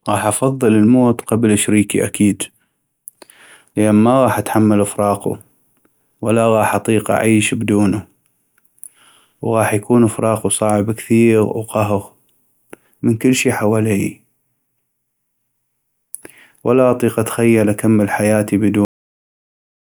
غاح أفضل الموت قبل شريكي اكيد ، لان ما غاح أتحمل فراقو و لا غاح اطيق اعيش بدونو وغاح يكون فراقو صعب كثيغ وقهغ من كل شي حوليي ، ولا اطيق اتخيل اكمل حياتي بدونو لأن